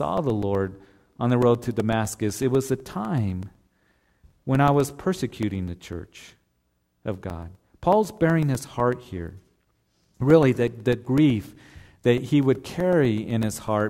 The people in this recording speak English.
saw the Lord on the road to Damascus. It was a time when I was persecuting the church of God. Paul's bearing his heart here. Really, the, the grief that he would carry in his heart